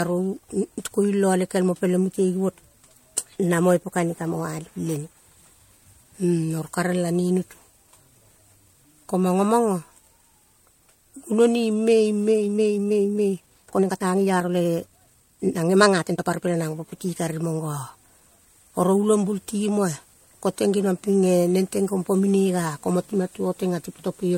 Karu kuno le ole kel mote givong namo po kane ka mo aliving lene oro ka relane nutu ko mango mango gunoni ing me, ing me, ing me, ing me, ing me ko neng kata geiaro le nang gemang ah. Tento pa repel nang an piti kari mongo oro ulombul timo, ah. Ko teng geniong ping eh neng teng gom pomine ga ah, ko moteng tipo pereve